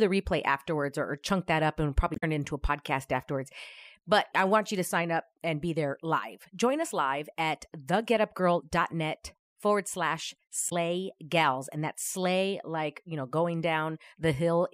the replay afterwards or, or chunk that up and we'll probably turn it into a podcast afterwards. But I want you to sign up and be there live. Join us live at thegetupgirl.net forward slash sleigh gals. And that's sleigh like, you know, going down the hill